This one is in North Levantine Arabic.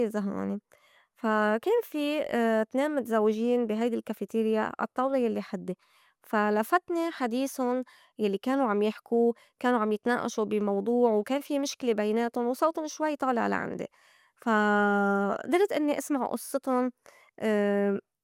زهئانة، فا كان في تنين متزوجين بي هيدي الكافيتيريا عالطّاولة يلّي حدّي فا لفتني حديثُن يلّي كانو عم يحكو كانو عم يتنائشو بي موضوع وكان في مشكلة بيناتُن وصوطٌ شوي طالع لا عندي فا أدرت إنّي إٍسمع أصّتُن